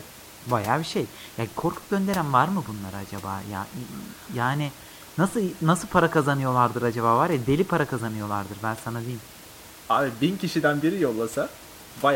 Bayağı bir şey. Ya korkup gönderen var mı bunlar acaba? Ya yani nasıl nasıl para kazanıyorlardır acaba var ya deli para kazanıyorlardır ben sana diyeyim. Abi bin kişiden biri yollasa bayağı